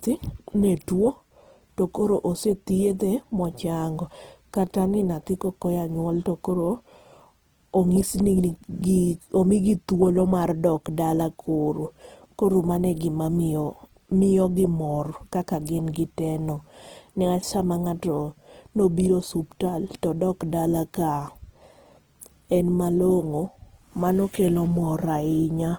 netwo to koro osethiedhe mochango. Kata ni nyathi koka oya nyuol to koro ong'isgi ni, omi gi thuolo mar dok dala koro. Koro mano e gima miyo miyo gi mor kaka gin giteno. Newach sama ng'ato nobiro osuptal to odok dala ka en malong'o mano kelo mor ahinya